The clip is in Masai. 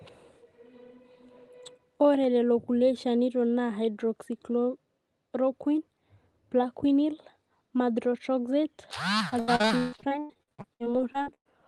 Ore lelo kulie shanito naa:hydroxychloroquine(plaquenil),methotrexate, azathioprine(imuran)o